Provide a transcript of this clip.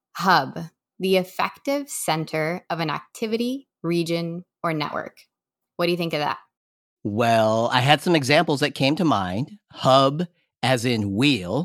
Hub, the effective center of an activity, region, or network. What do you think of that? Well, I had some examples that came to mind. Hub as in wheel,